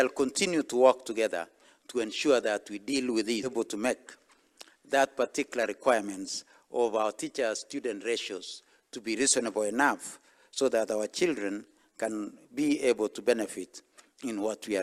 continue to work together to ensure that we deal with these able to make that particular requirements of our teacher-student ratios to be reasonable enough so that our children can be able to benefit in what we are